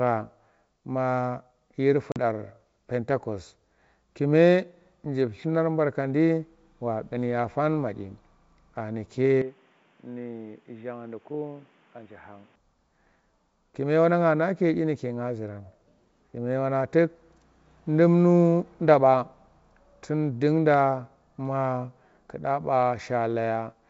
ma yir fudar penticos kuma jir dlunar barkandi ku wa qunya fan madyi ka nuke nu shondiku anje ham kume wanang nake dyinuke nga zuran kume wanang tuk dumdu da ba tun dungda ma kuda ba sha laya